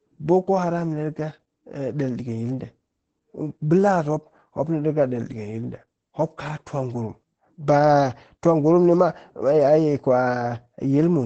boko haram ni del ɗikɨn yil ɗe ɓilat mop ni riga ɗel ɗikɨn yilɗe mop ka tuwa ngurum ba tuwa ngurun ni ma a yil mun